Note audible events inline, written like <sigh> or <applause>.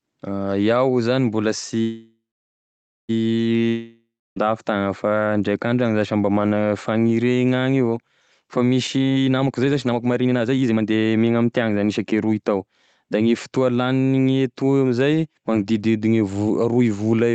<hesitation> Iaho zany mbola sy tan-dafy tagny aho, fa ndraika andro zash ah mba magnany fagniria hoa any avao, fa misy namako zay zash namako marigny anah zay izy e mande megna amintiagny zany isake roy tao da gne fotoa lagniny etoa zay magnodidididigny e vol- roy vola